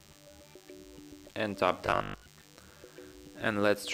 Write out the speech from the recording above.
and tap done. And let's try